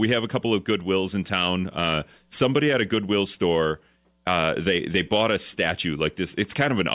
we have a couple of Goodwills in town. Uh, somebody at a Goodwill store. Uh, they they bought a statue like this. It's kind of an